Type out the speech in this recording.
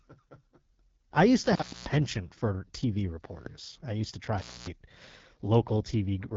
I used penchant for TV reporters. I used to try date local TV